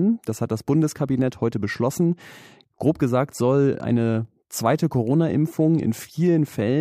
Das hat das Bundeskabinett heute beschlossen. Grob gesagt soll eine zweite Corona-Impfung in vielen Fällen